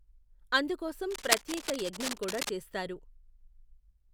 అందుకోసం ప్రత్యేక యజ్ఞం కూడా చేస్తారు.